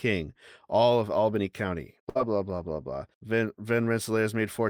king, all of Albany County. Blah, blah, blah, blah, blah. Van, Van Rensselaers made